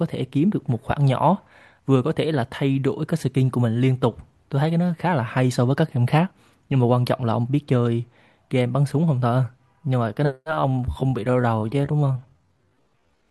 thể kiếm được một khoản nhỏ vừa có thể là thay đổi cái skin của mình liên tục tôi thấy cái nó khá là hay so với các game khác nhưng mà quan trọng là ông biết chơi game bắn súng không thôi nhưng mà cái đó ông không bị đau đầu chứ đúng không